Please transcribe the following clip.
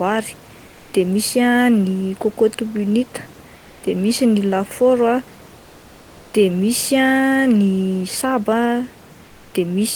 de misy ah ny cocôte minute, de misy ny lafaoro ah, de misy ah ny saba de misy